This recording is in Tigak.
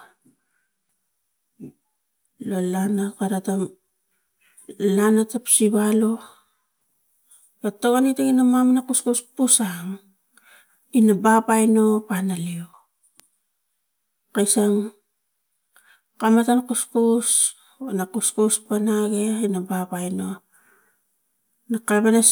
lo lana kara tang lo lana tap siva alo ga togo niting ina mamanomot kuskus pusang ina bap paino pana leu kasang, kam matan kuskus po na kuskus pana ge ina bap pai no, no kalapang ina